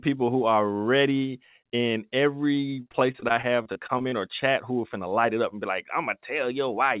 people who are ready in every place that I have to comment or chat who are finna light it up and be like, "I'm gonna tell you why